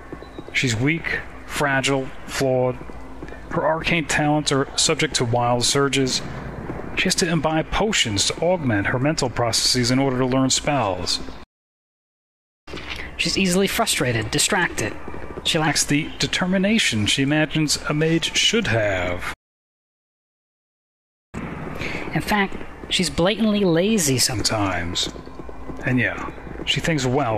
She's weak, fragile, flawed. Her arcane talents are subject to wild surges. She has to imbibe potions to augment her mental processes in order to learn spells. She's easily frustrated, distracted. She lacks the determination she imagines a mage should have. In fact, she's blatantly lazy sometimes. And yeah, she thinks wealth